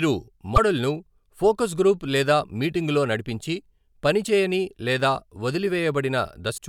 మీరు మోడల్ను focus group లేదా మీటింగులో నడిపించి, పనిచేయని లేదా వదిలివేయబడిన